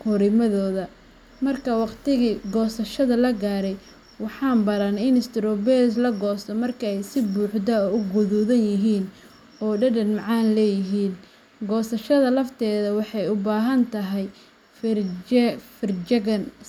korriimadooda. Markii waqtigii goosashada la gaaray, waxaan baranay in strawberries la goosto marka ay si buuxda u gaduudan yihiin oo dhadhan macaan leeyihiin. Goosashada lafteeda waxay u baahan tahay feejignaan